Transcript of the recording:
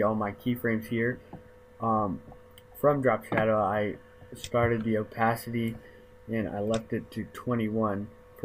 all my keyframes here. Um, from drop shadow, I started the opacity and I left it to 21